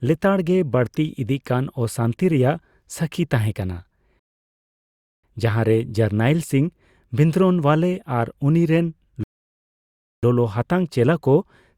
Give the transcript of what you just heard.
ᱞᱮᱛᱟᱲᱜᱮ ᱵᱟᱹᱲᱛᱤ ᱤᱫᱤᱜᱠᱟᱱ ᱚᱥᱟᱱᱛᱤ ᱨᱮᱭᱟᱜ ᱥᱟᱹᱠᱷᱤᱭ ᱛᱟᱦᱮᱸ ᱠᱟᱱᱟ, ᱡᱟᱦᱟᱸᱨᱮ ᱡᱟᱨᱱᱟᱭᱤᱞ ᱥᱤᱝ ᱵᱷᱤᱱᱫᱨᱚᱱᱣᱟᱞᱮ ᱟᱨ ᱩᱱᱤ ᱨᱮᱱ ᱞᱚᱞᱚᱦᱟᱛᱟᱝ ᱪᱮᱞᱟ ᱠᱚ